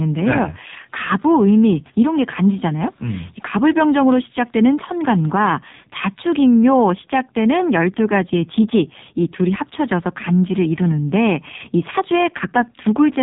있는데요. 네. 갑오 을미 이런 게 간지잖아요. 음. 갑을병정으로 시작되는 천간과 자축인묘 시작되는 열두 가지의 지지 이 둘이 합쳐져서 간지를 이루는데 이 사주에 각각 두 글자씩의